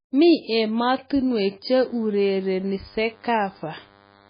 Mi ematinwek che urereni cecafa